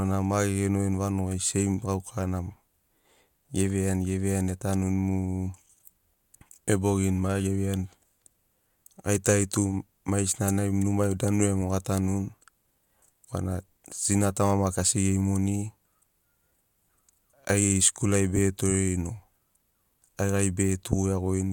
monana ma ge genogoini vanugai seim gaukarana ma geveiani geveiani mu ebogini ma geveiani gari tari tu maigesina nai numai danuriri mogo gatanuni korana sina tama maki ase geri moni aigeri skul ai bege torerini o aigari bege tugu iagorini